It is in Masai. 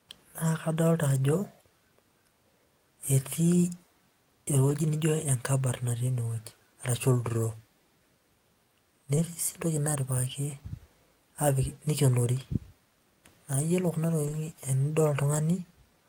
naa kadoolta ajo etii ewoji naijo enkabat atua enewuoji arashu oldiroo. Netii sii intokitin naatipikaki nikionori. Naa iyiolo kuna tokitin tenidol oltungani,